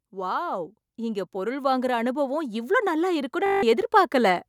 Wow! இங்கே பொருள் வாங்குற அனுபவம் இவ்வளவு நல்லா இருக்கும்னு நான் எதிர்பார்க்கல!